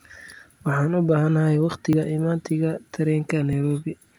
waxaan u baahanahay wakhtiga imaatinka tareenka nairobi